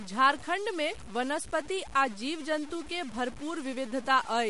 झारखण्डमे वनस्पति आ जीव जन्तु के भरपूर विविधता अछि।